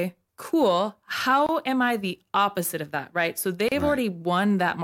cool. How am I the opposite of that, right? So they've right. already won that